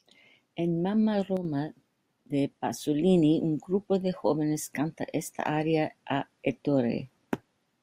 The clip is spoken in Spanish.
En "Mamma Roma" de Pasolini, un grupo de jóvenes canta esta aria a Ettore.